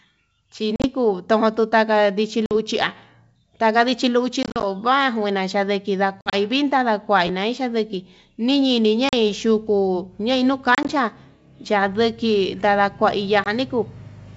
chikiku kuna tuu taka ndichi luchia taka ndichi luchi ndo'o, va'a nguena yandikida kuai vintana kuai nai chanduku nii ñiniñai yuku ñein nuu cancha, yaduki nadakui yanii kuu